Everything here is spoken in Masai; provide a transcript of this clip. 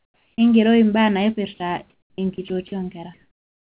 ng'ero mbaa naaipirta enkitotio oonkera